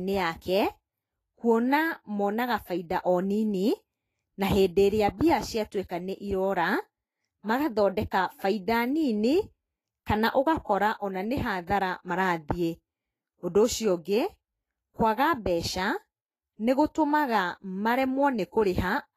yake, kuona monaga obainda nini, na hĩndĩ ĩrĩa mbia ciatuĩka nĩ irora, magathondeka bainda nini, kana ũgakora ona nĩ hathara marathiĩ. Ũndũ ũcio ũngĩ, kwaga mbeca nĩgũtũmaga maremwo nĩ kũrĩha